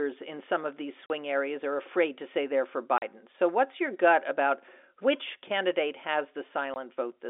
in some of these swing areas are afraid to say they're for Biden. So, what's your gut about which candidate has the silent vote